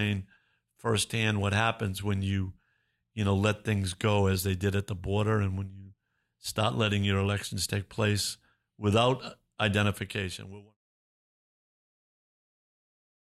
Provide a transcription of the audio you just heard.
firsthand what happens when you, you know, let things go as they did at the border, and when you start letting your elections take place without identification. We're one of the few states, as you know, in the in the nation that